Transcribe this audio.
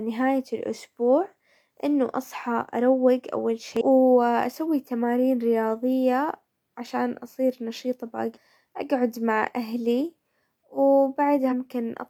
نهاية الاسبوع، انه اصحى اروق اول شي، واسوي تمارين رياضية عشان اصير نشيطة باقي اقعد مع اهلي، وبعدها ممكن